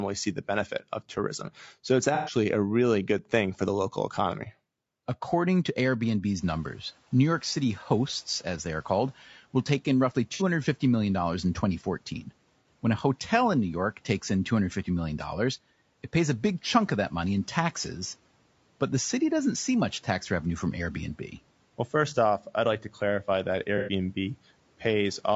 see the benefit of tourism. So it's actually a really good thing for the local economy. According to Airbnb's numbers, New York City hosts, as they are called, will take in roughly $250 million in 2014. When a hotel in New York takes in $250 million, it pays a big chunk of that money in taxes, but the city doesn't see much tax revenue from Airbnb. Well, first off, I'd like to clarify that Airbnb pays all